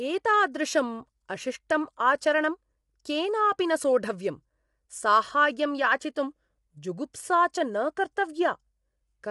एतादृशं अशिष्टं आचरणं केनापि न सोढव्यं, साहाय्यं याचितुम् जुगुप्सा च न कर्तव्या।